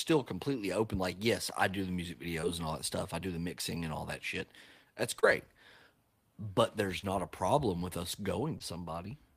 still completely open. Like, yes, I do the music videos and all that stuff. I do the mixing and all that shit. That's great. But there's not a problem with us going to somebody.